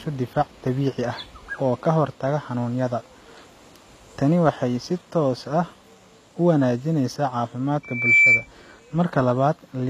difaac dabiici ah oo ka hortaga xanuunyada. Tani waxay si toos ah u wanajineysaa caafimaadka bulshada. Marka labaad,